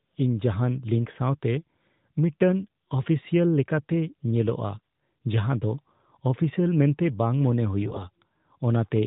ᱤᱧ ᱡᱟᱦᱟᱱ ᱞᱤᱝᱠ ᱥᱟᱶᱛᱮ ᱢᱤᱫᱴᱟᱝ ᱚᱯᱷᱤᱥᱤᱭᱟᱞ ᱞᱮᱠᱟᱛᱮ ᱧᱮᱞᱚᱜᱼᱟ, ᱡᱟᱦᱟᱸ ᱫᱚ ᱚᱯᱷᱤᱥᱤᱭᱟᱞ ᱢᱮᱱᱛᱮ ᱵᱟᱝ ᱢᱚᱱᱮ ᱦᱩᱭᱩᱜ ᱟ, ᱚᱱᱟᱛᱮ